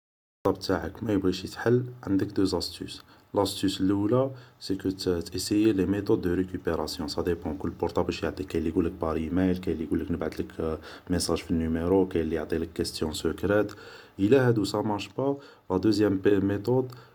بورطابل تاعك ما يبغيش يتحل عندك دو زاستوس ، لاستوس اللول سيكو تاسييي لي ميطود دو ريكيبيراسيون ، صاديبون كل بورطابل واش يعطيك ، كين اللي يقولك يقولك بار ايمايل ، كاين اللي يقولك نبعتلك ميساج في النيميرو و كاين اللي يعطيلك كاستيون سيكرات ، الا هادو سامارش با ، لا دوزيام ميطود